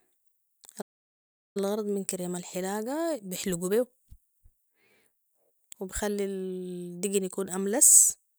الغرض من كريم الحلاقه بيحلقوا بيو وبيخلي الدقن يكون املس